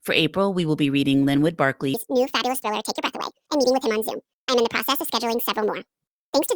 For April, we will be reading Linwood Barclay's new fabulous thriller, Take Your Breath Away, and meeting with him on Zoom. I am in the process of scheduling several more. Thanks to